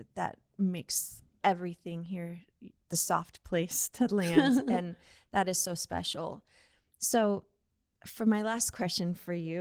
that makes everything here the soft place to land and that is so special so for my last question for you